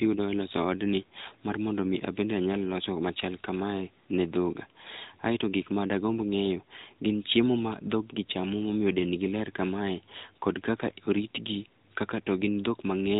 otigo e loso odni mar mondo mi abende anyal loso ot machal kamae ne dhok. Aito gikma dagomb ngeyo gin chiemo ma dhok gi chamo momiyo dendgi ler kamae kod kaka oritgi kaka togin dhok mangeny